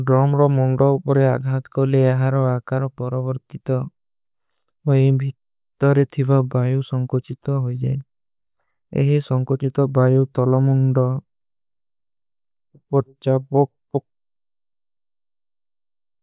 ଡ୍ରମ ରୋ ମୁଂଗ୍ଡ ଊପର ଆଗହାତ କୋଲୀ ଯହାରୋ ଆକାରୋ ପରଵର୍ତିତ ହୋଈ, ଭିତ୍ତରେ ଥିଵା ବାଯୂ ସଂକୌଚିତୋ ହୋଈଜାଈ। ଯହୀ ସଂକୌଚିତୋ ବାଯୂ ତଲା ମୁଂଗ୍ଡ ପଚ୍ଚା ପୋକ ପୋକ